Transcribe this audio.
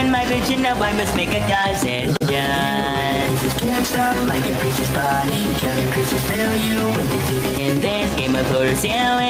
in my vision, now I must make a decision You can't stop like a priest's body Counting creatures fill you with disease In this game of horror, see how